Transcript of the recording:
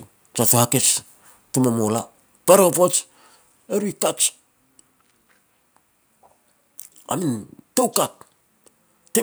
jia tu hakej, tu momola. Para u poaj e ru i kaj a min toukat te